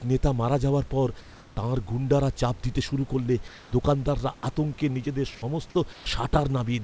নেতা মারা যাওয়ার পর তাঁর গুণ্ডারা চাপ দিতে শুরু করলে দোকানদাররা আতঙ্কে নিজেদের সমস্ত শাটার নামিয়ে